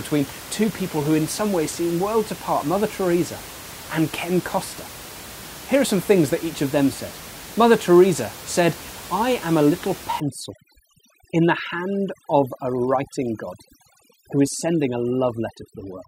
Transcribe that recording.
between two people who, in some ways, seem worlds apart Mother Teresa and Ken Costa. Here are some things that each of them said. Mother Teresa said, I am a little pencil in the hand of a writing God who is sending a love letter to the world.